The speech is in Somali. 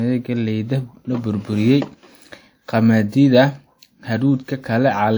galeyda la burburiye, qamadiida, haruudka kale